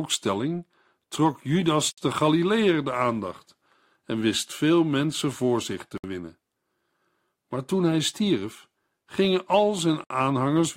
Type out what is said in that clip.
volkstelling, trok Judas de Galileer de aandacht en wist veel mensen voor zich te winnen. Maar toen hij stierf, gingen al zijn aanhangers